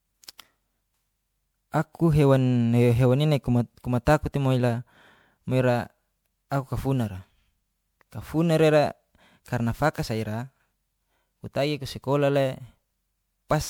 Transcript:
Aku hewa i'nai kuma takut tei moila au kafu na ra, kafu na ra ira karna faka sa ira kutagi ku sekola le